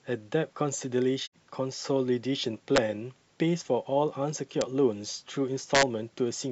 a debt consolidation plan pays for all unsecured loans through instalment to a single